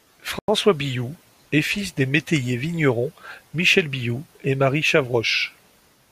François Billoux est fils des métayers vignerons Michel Billoux et Marie Chavroche.